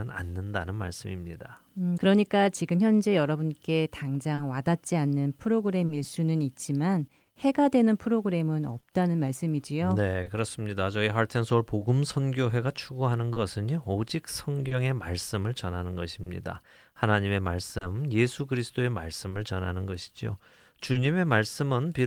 않는다는 말씀입니다. 음, 그러니까 지금 현재 여러분께 당장 와닿지 않는 프로그램일 수는 있지만 해가 되는 프로그램은 없다는 말씀이지요. 네, 그렇습니다. 저희 하트앤소울 복음 선교회가 추구하는 것은요. 오직 성경의 말씀을 전하는 것입니다. 하나님의 말씀, 예수 그리스도의 말씀을 전하는 것이지요. 주님의 말씀은 비록